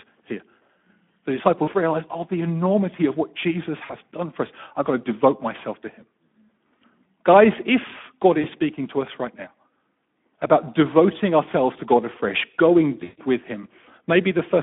here. The disciples realize, oh, the enormity of what Jesus has done for us. I've got to devote myself to him. Guys, if God is speaking to us right now about devoting ourselves to God afresh, going deep with him, maybe the first